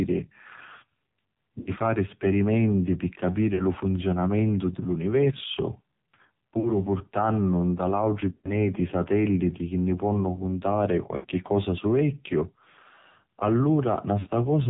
di fari spirimenti pi capiri lu funzionamentu di l'universu, puru purtannu nta autri pianeti satelliti chi ni ponnu cuntari qualchi cosa suverchiu, allura nta stu casu